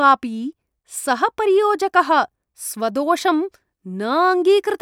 कृत्वापि सः परियोजकः स्वदोषं न अङ्गीकृतवान्।